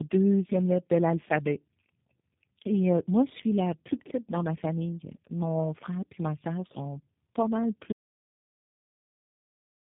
deuxième lettre de l'alphabet. Et euh, moi, je suis la plus petite dans ma famille. Mon frère et ma sœur sont pas mal plus